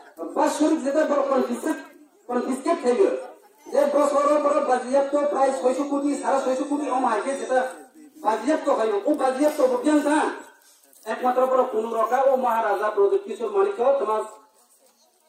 বছর যেটা বড় কনফিসেট কনফিসকেট যে বছরের পর বাজেয়াপ্ত প্রায় ছয়শো কোটি সাড়ে ছয়শো কোটি অমাইকে যেটা বাজেয়াপ্ত খাইল ও বাজেয়াপ্ত অভিযান একমাত্র পর কুমরকা ও মহারাজা প্রদীপ কিশোর মালিক তোমার